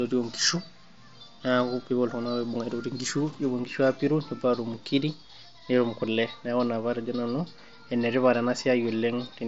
oo nkishu. neeku kepuo iltunganak aitoti nkishu nepuo nkishu apiru nepuo atum nkiri netum kule. neeku Ina pee atejo nanu enetipat ena siai oleng